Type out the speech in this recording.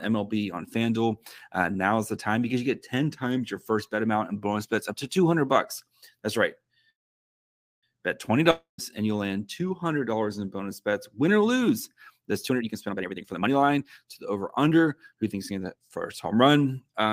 MLB on FanDuel? Uh, now is the time because you get 10 times your first bet amount and bonus bets up to 200 bucks. That's right. Bet $20 and you'll land $200 in bonus bets, win or lose. That's 200 you can spend on betting everything from the money line to the over under, who thinks going to that first home run.